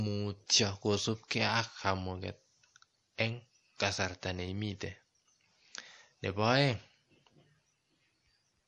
mutio kosupkee ak kamuget en kasarta neimiten nebo oeng